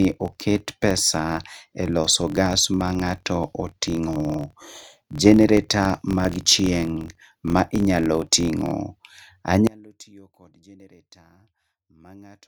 ni oket pesa e loso gas ma ng'ato oting'o. Generator mag chieng' ma inyalo ting'o. Anyalo tio kod generator ma ng'ato